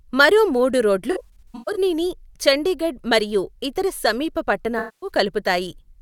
మరో మూడు రోడ్లు మోర్నిని చండీగఢ్ మరియు ఇతర సమీప పట్టణాలకు కలుపుతాయి.